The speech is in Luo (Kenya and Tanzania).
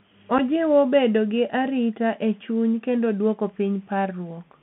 Ojiwo bedo gi arita e chuny kendo duoko piny parruok.